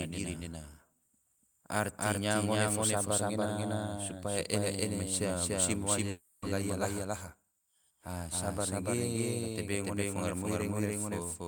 diri nena, artinya ngone fo sabar gena supaya ene mansia gosimo waje gai ia laha. sabar nege gatebe fo ngone garamoi re ngone